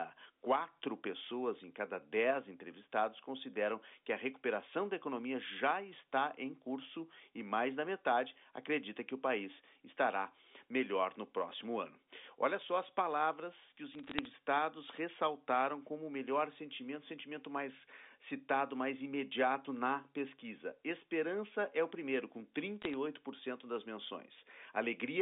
quatro pessoas em cada dez entrevistados consideram que a recuperação da economia já está em curso e mais da metade acredita que o país estará melhor no próximo ano. Olha só as palavras que os entrevistados ressaltaram como o melhor sentimento, sentimento mais citado, mais imediato na pesquisa. Esperança é o primeiro, com 38% das menções. Alegria